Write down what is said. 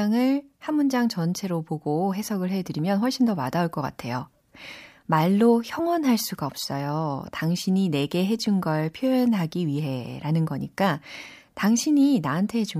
문장을 한 문장 전체로 보고 해석을 해드리면 훨씬 더 와닿을 것 같아요. 말로 형언할 수가 없어요. 당신이 내게 해준 걸 표현하기 위해 라는 거니까 당신이 나한테 해준